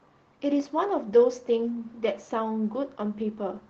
it is one of those thing that sound good on paper